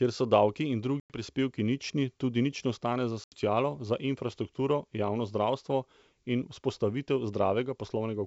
Kjer so davki in drugi prispevki nični, tudi nič ne ostane za socialo, za infrastrukturo, javno zdravstvo in vzpostavitev zdravega poslovnega